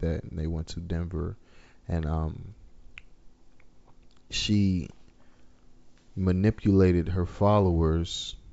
that. And they went to Denver, and um, she manipulated her followers